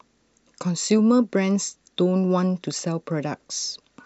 consumer brands don't want to sell products